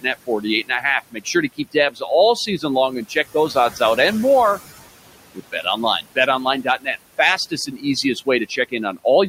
at 48 and a half. Make sure to keep tabs all season long and check those odds out and more with BetOnline. BetOnline.net, fastest and easiest way to check in on all